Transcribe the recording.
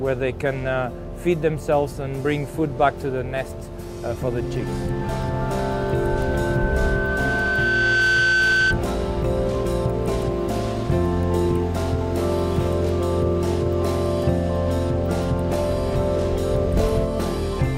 where they can uh, feed themselves and bring food back to the nest uh, for the chicks.